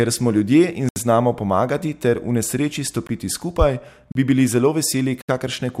Ker smo ljudje in znamo pomagati ter v nesreči stopiti skupaj, bi bili zelo veseli kakršnekoli